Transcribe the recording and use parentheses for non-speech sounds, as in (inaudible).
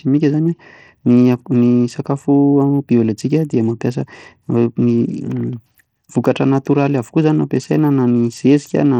simika izany an, ny, (hesitation) ny sakafo biolojika dia mampiasa m- vokatra natoraly avokoa izany no ampiasasina, na ny zezika na